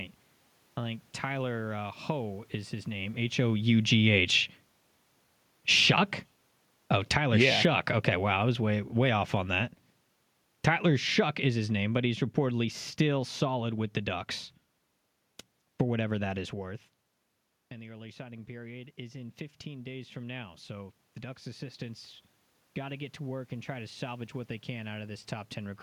I think Tyler uh, Ho is his name, H O U G H. Shough? Oh, Tyler yeah. Shough. Okay, wow, I was way way off on that. Tyler Shough is his name, but he's reportedly still solid with the Ducks for whatever that is worth. And the early signing period is in 15 days from now. So the Ducks assistants got to get to work and try to salvage what they can out of this top 10